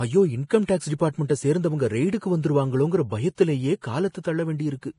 ஐயோ! Income tax department சேர்ந்தவங்க ரெய்டுக்கு வந்துருவாங்களோங்கற பயத்துலயே காலத்த தள்ள வேண்டியிருக்கு.